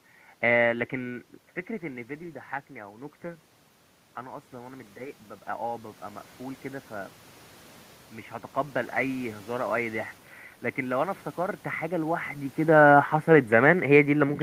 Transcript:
آه لكن فكره ان فيديو يضحكني او نكته انا اصلا وانا متضايق ببقى اه ببقى مقفول كده فمش هتقبل اي هزار او اي ضحك لكن لو انا افتكرت حاجه لوحدي كده حصلت زمان هي دي اللي ممكن